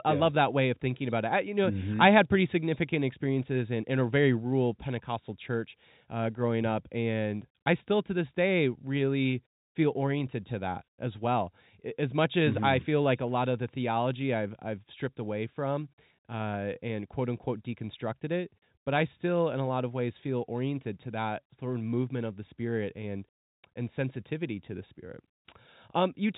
yeah. I love that way of thinking about it. I, you know, mm-hmm. I had pretty significant experiences in, in a very rural Pentecostal church uh, growing up, and I still to this day really feel oriented to that as well. As much as mm-hmm. I feel like a lot of the theology I've I've stripped away from uh, and quote unquote deconstructed it. But I still, in a lot of ways, feel oriented to that sort of movement of the spirit and and sensitivity to the spirit. Um, you